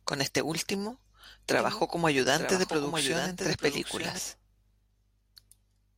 Con este último trabajó como ayudante de producción en tres películas.